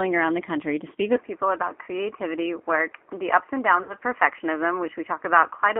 around the country to speak with people about creativity, work, the ups and downs of perfectionism, which we talk about quite a